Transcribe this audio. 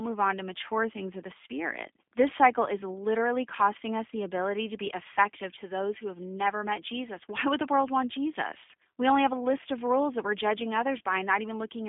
move on to mature things of the spirit. This cycle is literally costing us the ability to be effective to those who have never met Jesus. Why would the world want Jesus? We only have a list of rules that we're judging others by, not even looking